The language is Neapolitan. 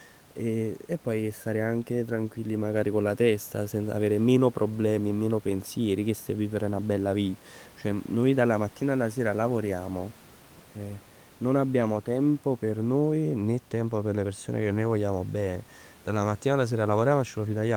E poi stare anche tranquilli magari con la testa. Avere meno problemi e meno pensieri. Chest è vivere 'na bella vita. Noi dalla mattina alla sera lavoriamo. Non abbiamo tempo per noi, nè tempo per le persone che noi vogliamo bene. Dalla mattina alla sera lavoriamo e ci ritagliamo